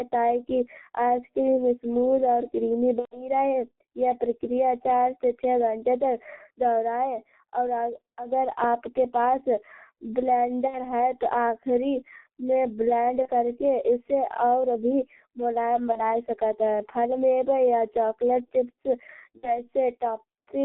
ताई ice cream smooth और क्रीमी रहे। यह प्रक्रिया चार से छः घंटे तक दोहराये। और अगर आपके पास ब्लेंडर है तौ आखिरी में ब्लेंड कर के और भी मुलायम बनाए सकत है। फल मेवे या चोकलेट चिप्स जैसे टॉपसिंग